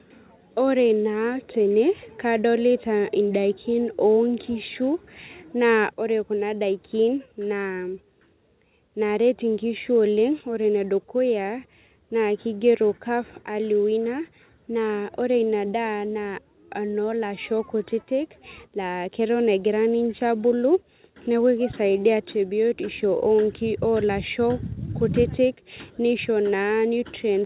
Ore naa tene kadolita indaikin onkishu naa ore kuna daikin naa naret inkishu oleng ore enedukuya naa kigero calf early winner naa ore ina daa naa enoo lasho kutitik laa keton egira ninche abulu neku kisaidia tebiotisho onki olasho kutitik nisho naa nutrients